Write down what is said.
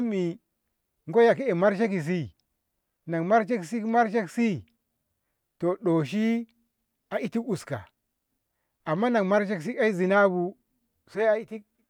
koiya ki marshe kishi, naku marshe kisi marshe kishi to doshi a iti uska amman amma naku marshe ki yakzinabu sai a eh